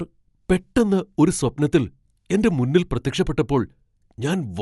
പെട്ടെന്ന് ഒരു സ്വപ്നത്തിൽ എൻ്റെ മുന്നിൽ പ്രത്യക്ഷപ്പെട്ടപ്പോൾ ഞാൻ